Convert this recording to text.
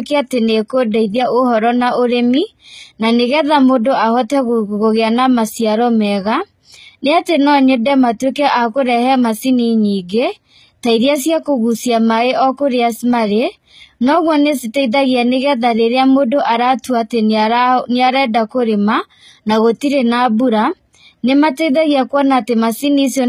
ĩtũĩke atĩ nĩkũndeithia ũhoro na ũrĩmi na nĩgetha mũndũ ahote gũgĩa na maciaro mega nĩ atĩ noo nyende matũĩke a kũrehe macini nyingĩ ta iria cia kũgucia maaĩ o kũrĩa marĩ noguo nĩciteithagia nĩgetha rĩrĩa mũndũ aratua atĩ nĩ arenda kũrĩma na gũtirĩ na mbura, nĩmateithagia kuona atĩ macini icio